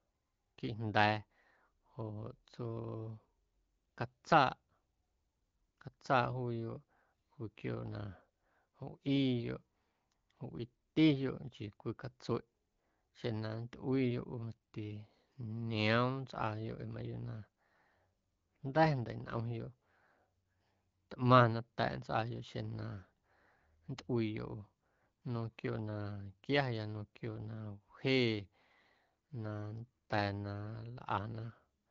jnda̱a̱ joꞌ tsuu catsaaꞌ, catsaaꞌ juuyoꞌ cwii quiooꞌ na wꞌiiyoꞌ, wꞌiitiyoꞌ nchii cwii catsueꞌ xeⁿ na nntꞌuiiyoꞌ ꞌu tinioom nntsꞌaayoꞌ ee mayuuꞌ na jnda̱ ndeiꞌnꞌomyoꞌ tꞌmaⁿ nata̱ꞌ nntsꞌaayoꞌ xeⁿ na nntꞌuiiyoꞌ ꞌu nueeⁿ quiooꞌ na nquiaya, nueeⁿ quiooꞌ na wjee na nnda̱a̱ na nlꞌa na